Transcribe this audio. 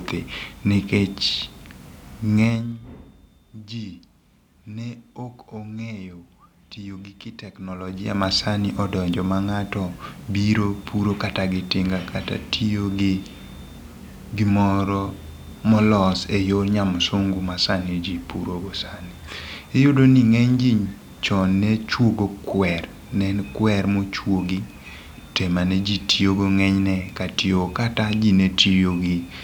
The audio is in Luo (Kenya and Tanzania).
nikech ngény ji ne ok ongéyo tiyo gi kiteknolojia masani odonjo ma ngáto biro puro kata gi tinga kata tiyo gi gimoro molos e yo nyamsungu ma sani ji puro go sani. Iyudo ni ngény ji chon ne chuogo kwer, ne en kwer mochwogi, to emane ji tiyogo ngény ne ka tiyo, kata ji ne tiyogi